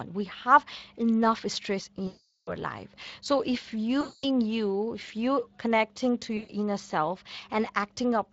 on we have enough stress in life so if you being you if you connecting to your inner self and acting